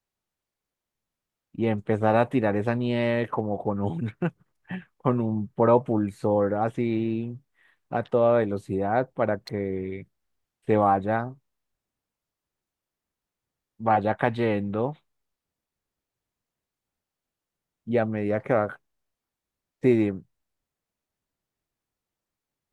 y empezar a tirar esa nieve como con un, con un propulsor así a toda velocidad para que se vaya, vaya cayendo y a medida que va, sí,